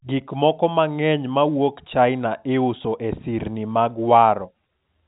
gikmoko mang'eny mawuok China iuso e sirni mag waro